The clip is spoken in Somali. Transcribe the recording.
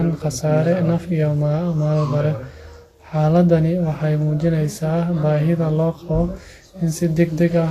khasaare naf iyo maalba leh. Xaaladdani waxay muujinaysaa baahida loo qabo in si degdeg ah